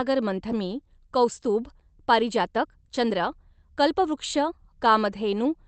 मंथनातून Lakshmi, Kaustubh, Parijatak, Chandra, Kalpavriksha, Kamdhenu,